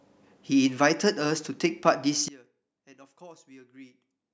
he invited us to take part this year and of course we agreed